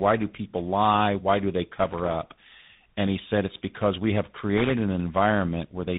Why do people lie? Why do they cover up? And he said, It's because we have created an environment where they